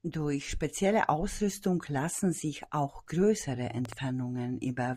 Durch spezielle Ausrüstung lassen sich auch größere Entfernungen